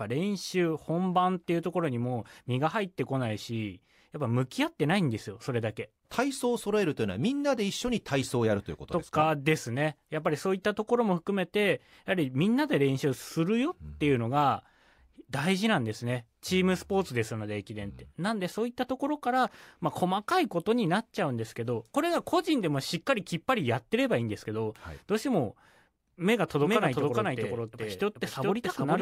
ぱ練習、本番っていうところにも身が入ってこないし、やっぱ向き合ってないんですよ、それだけ。体操を揃えるというのはみんなで一緒に体操をやるということですかとかですね。やっぱりそういったところも含めて、やはりみんなで練習するよっていうのが、うん大事なんですね。チームスポーツですので、駅伝って。なんでそういったところから、まあ、細かいことになっちゃうんですけど、これが個人でもしっかりきっぱりやってればいいんですけど、はい、どうしても、目が届かないところって、やっぱ人ってサボりたくな